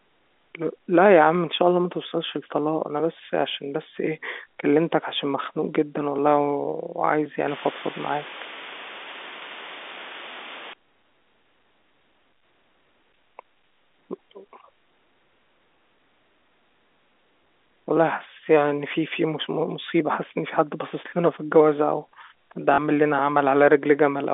لا يا عم ان شاء الله ما توصلش لطلاق انا بس عشان بس ايه كلمتك عشان مخنوق جدا والله وعايز يعني فضفض معاك والله حاسس يعني ان في في مص- مصيبة حاسس ان في حد باصص لنا في الجوازة او حد عامل لنا عمل على رجل جمل او